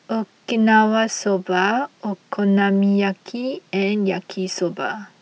Okinawa Soba Okonomiyaki and Yaki Soba